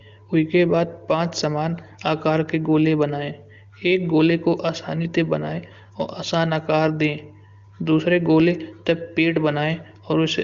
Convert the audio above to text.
उनके बाद पाँच समान आकार के गोले बनाये एक गोले को आसानी से बनाये और आसान आकार दें दूसरे गोले पेड़ बनाये। और उसे